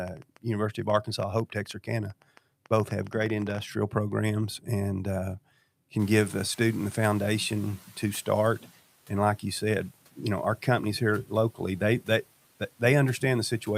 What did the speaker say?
uh, University of Arkansas Hope Texarkana. Both have great industrial programs and uh, can give a student the foundation to start. And like you said, you know, our companies here locally they they they understand the situation